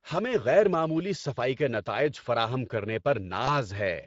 ہمیں غیر معمولی صفائی کے نتائج فراہم کرنے پر ناز ہے۔